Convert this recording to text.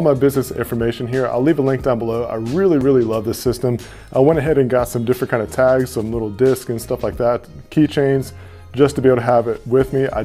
my business information here. I'll leave a link down below. I really, really love this system. I went ahead and got some different kind of tags, some little discs and stuff like that, keychains, just to be able to have it with me. I